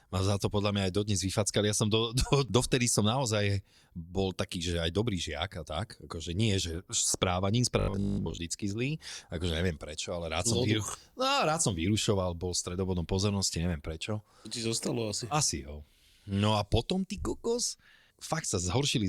ma za to podľa mňa aj dodnes vyfackali. Ja som do, do, dovtedy som naozaj bol taký, že aj dobrý žiak a tak, akože nie, že správaním, správaním som bol vždycky zlý, akože neviem prečo, ale rád som, vyru... no, rád som vyrušoval, bol stredobodom pozornosti, neviem prečo. To ti zostalo asi. Asi jo. No a potom ty kokos, fakt sa zhoršili